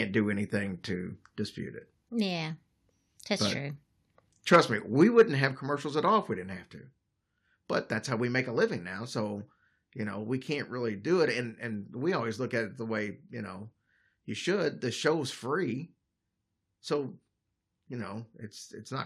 do anything to dispute it. Yeah. That's but, true. Trust me, we wouldn't have commercials at all if we didn't have to. But that's how we make a living now. So, you know, we can't really do it. And, and we always look at it the way, you know, you should. The show's free. So you know, it's, it's not